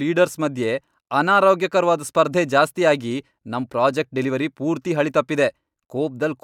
leaders ಮಧ್ಯೆ ಅನಾರೋಗ್ಯಕರ್ವಾದ್ ಸ್ಪರ್ಧೆ ಜಾಸ್ತಿ ಆಗಿ ನಮ್ ಪ್ರಾಜೆಕ್ಟ್ ಡೆಲಿವರಿ ಪೂರ್ತಿ ಹಳಿ ತಪ್ಪಿದೆ.. ಕೋಪ್ದಲ್